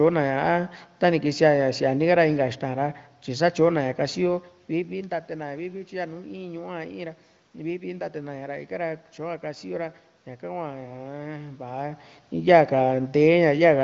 ña tani kisia ña siani ha´ra inka ixta ra tyi satyona ña kasiyo vii vii ntatena vii vii tyi yanu in ñuu a in ra vii vii ntatena ñara ikara tyoa kasiyo ra ñaka hua ñaa va´a ya´ka ntee ña ya´ka